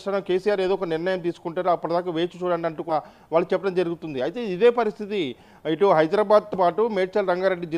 అధిష్టానం కేసీఆర్ ఏదో ఒక నిర్ణయం తీసుకుంటారు అప్పటిదాకా వేచి చూడండి అంటూ వాళ్ళు చెప్పడం జరుగుతుంది అయితే ఇదే పరిస్థితి ఇటు హైదరాబాద్తో పాటు మేడ్చల్ రంగారెడ్డి